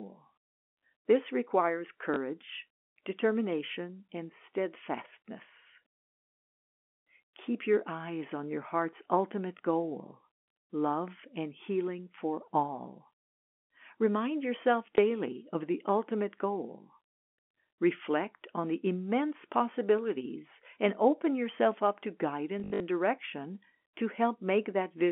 goal. This requires courage, determination, and steadfastness. Keep your eyes on your heart's ultimate goal love and healing for all. Remind yourself daily of the ultimate goal. Reflect on the immense possibilities and open yourself up to guidance and direction to help make that